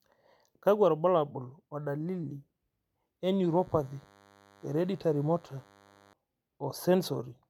kakwa irbulabol o dalili e Neuropathy, hereditary motor o sensory,